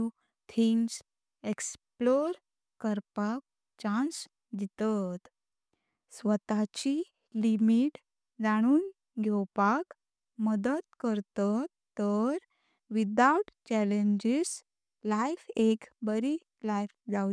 Things explore करपाक chance दिखता। स्वतःची लिमिट जाणून घेवपाक मदत करतात तर विदाउट षड्यंत्रासों लाइफ एक बरी लाइफ